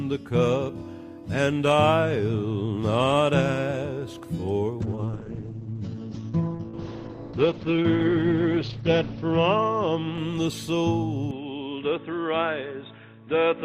the cup, and I'll not ask for wine the thirst that from the soul doth rise, doth